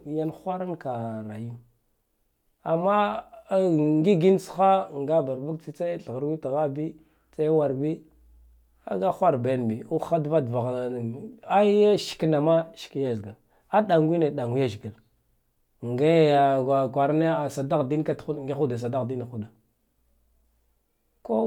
yan hwaran ka rayuwa amma ngigin tsha ngaha bara buk tsitsa ya thhrur witha bityawar bi kaga hwa ba yan bi ukhadvadva hai ayo shkh na ma shk leshgla aɗangwine ɗangwa leshgla nga ya kwarane a sadah din ka ta huɗe ngude sadah dinka thud ngihude sa dah dine hude ko